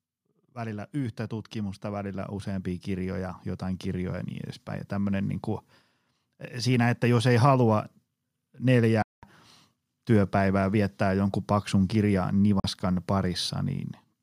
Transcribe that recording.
välillä yhtä tutkimusta, välillä useampia kirjoja, jotain kirjoja ja niin edespäin. Ja tämmöinen niinku, äh, siinä, että jos ei halua neljää – työpäivää viettää jonkun paksun kirjan nivaskan parissa, niin